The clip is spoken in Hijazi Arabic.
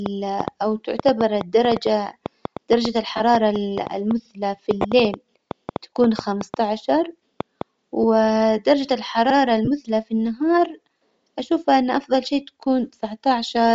أو تعتبر الدرجة- درجة الحرارة ال- المثلى في الليل تكون خمسطعشر، ودرجة الحرارة المثلى في النهار أشوفها إن أفظل شي تكون تسعطعشر،